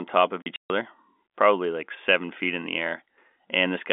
on top of each other probably like seven feet in the air. And this guy